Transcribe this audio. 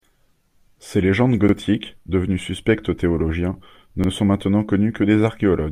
Ces légendes gothiques, devenues suspectes aux théologiens, ne sont maintenant connues que des archéologues.